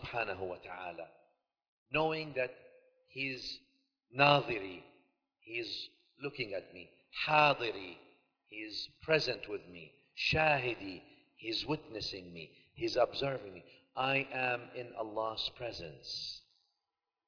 subhanahu wa ta'ala, knowing that He's nadiri, He's looking at me, hadiri, He's present with me, shahidi, He's witnessing me, He's observing me. I am in Allah's presence.